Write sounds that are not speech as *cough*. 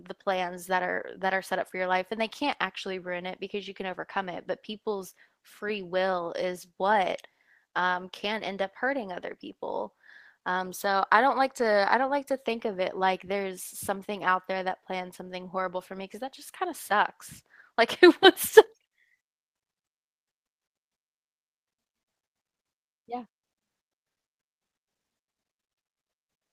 the plans that are that are set up for your life and they can't actually ruin it because you can overcome it, but people's free will is what um, can end up hurting other people. Um, so I don't like to I don't like to think of it like there's something out there that plans something horrible for me because that just kind of sucks. Like *laughs* who wants to? Yeah.